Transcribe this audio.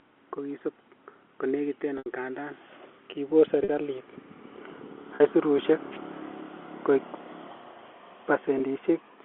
ko ki sob nekikiten, angandan ki kobos serkalit aisurusiek koik pasendisiek